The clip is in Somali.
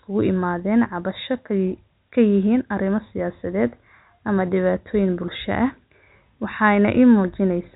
iskuimaden cabasho kayihin arima siyasaded ama dipatoyin bulsha, wxayna I mujineysa